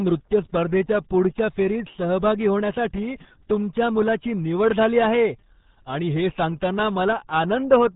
नृत्य स्पर्धेच्या पुढच्या फेरीत सहभागी होण्यासाठी तुमच्या मुलाची निवड झाली आहे आणि हे सांगताना मला आनंद